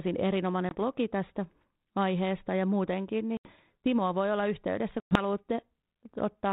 tosin erinomainen blogi tästä aiheesta ja muutenkin, niin Timoa voi olla yhteydessä, haluatte ottaa,